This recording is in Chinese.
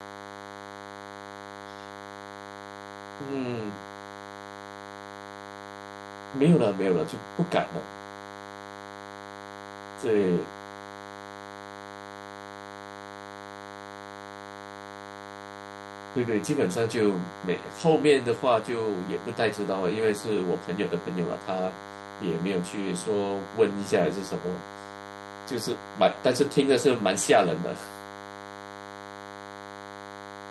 嗯，没有了没有了就不敢了，对。对对，基本上就没，后面的话就也不太知道了，因为是我朋友的朋友嘛，他也没有去说问一下还是什么，就是蛮，但是听的是蛮吓人的。